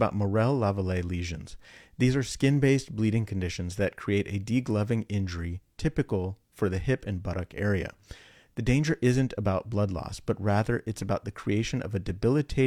about Morel Lavallee lesions. These are skin based bleeding conditions that create a degloving injury typical for the hip and buttock area. The danger isn't about blood loss, but rather it's about the creation of a debilitating,